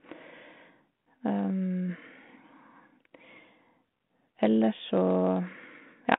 Ellers så, ja,